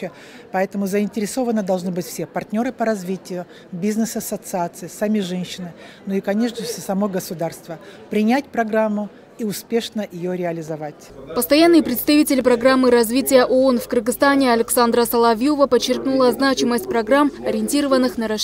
поэтому заинтересованы должны быть все – партнеры по развитию, бизнес-ассоциации, сами женщины, ну и, конечно же, само государство. Принять программу и успешно ее реализовать. Постоянный представитель программы развития ООН в Кыргызстане Александра Соловьева подчеркнула значимость программ, ориентированных на